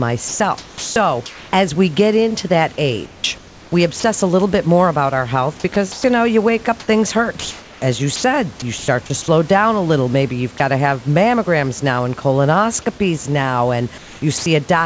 myself. So as we get into that age, we obsess a little bit more about our health because, you know, you wake up, things hurt. As you said, you start to slow down a little. Maybe you've got to have mammograms now and colonoscopies now, and you see a